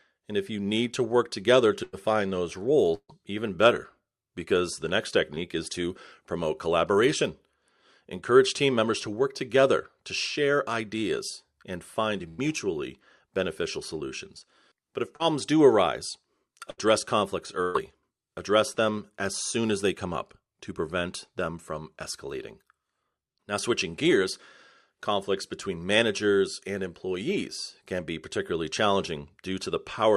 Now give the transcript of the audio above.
And if you need to work together to define those roles, even better, because the next technique is to promote collaboration. Encourage team members to work together to share ideas and find mutually beneficial solutions. But if problems do arise, address conflicts early. Address them as soon as they come up to prevent them from escalating. Now, switching gears, conflicts between managers and employees can be particularly challenging due to the power